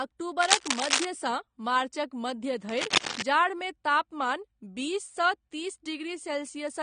अक्टूबरक मध्यसँ मार्चक मध्य धरि जाड़मे तापमान बीस सँ तीस डिग्री सेल्सियसक